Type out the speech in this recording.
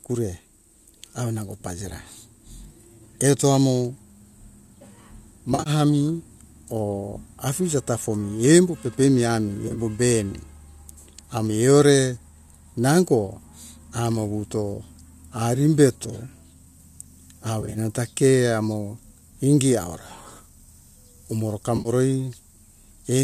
kure au nango pazira eto amo mahami o afije te tapo mi embo pepemi ami embo be ami ore nango amo wuto arimbeto awe na ta ke amo ingi awora umoro kamoroi ani